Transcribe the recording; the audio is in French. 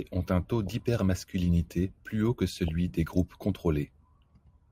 ont un taux d'hyper-masculinité plus haut que celui des groupes contrôlés.